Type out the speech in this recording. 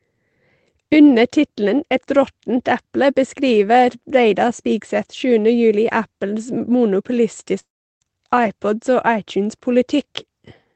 Under tittelen «Et råttent eple» beskriver Reidar Spigseth 7. juli Apples monopolistiske iPod- og iTunes-politikk.